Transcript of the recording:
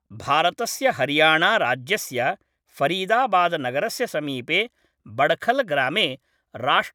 भारतस्य हरियाणाराज्यस्य फरीदाबादनगरस्य समीपे बडखलग्रामे